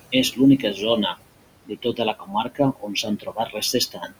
És l'única zona de tota la comarca on s'han trobat restes tan